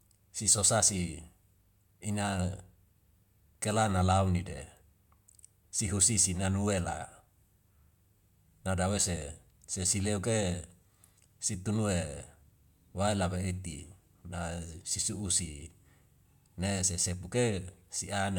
siso sasi ina kelana dauni de si husisi nanu ela nada wese sesi leu ke situnu wae laba eti na sisi usi ne sese puke si ane.